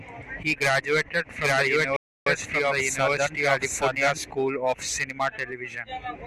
He graduated from the University of Southern California's School of Cinema-Television.